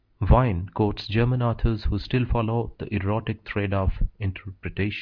Vine quotes German authors who still follow the erotic thread of interpretation.